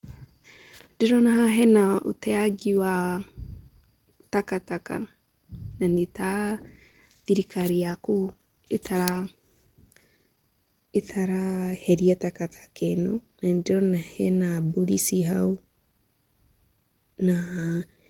Ndĩrona haha hena ũteangi wa takataka, na nĩta thirikari ya kũu, ĩtara ĩtaraheria takataka ĩno, na nĩ ndĩrona hena mbũri ciĩ hau, na